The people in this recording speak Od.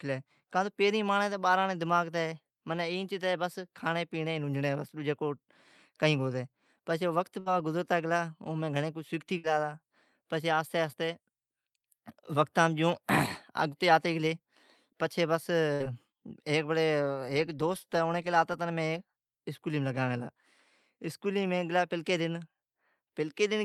سیکھلو۔ کہاں تو پہریں مانڑاں تو بارانڑا دماغ ھتے ۔ماناں ایں کھانڑے پینڑے بس ڈوجو کہیں کو تھے پچھے وقت بھی گزرتا گیلا۔ میں گھنڑے کجھ سیکھتے گیلا، تا پچھے آہستے آہستے وقت جوں اگتے آتے گیلے پچھے بس ہیک دوست اوڑے آتا اسکولی میں لگا ڑے ۔گلا پہلکے ڈینہں